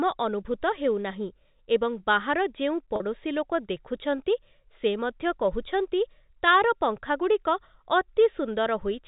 ଅନୁଭୂତ ହେଉନାହିଁ ଏବଂ ବାହାର ଯେଉଁ ପଡ଼ୋଶୀ ଲୋକ ଦେଖୁଛନ୍ତି ସେ ମଧ୍ୟ କହୁଛନ୍ତି ତାର ପଙ୍ଖାଗୁଡ଼ିକ ଅତି ସୁନ୍ଦର ହୋଇଛି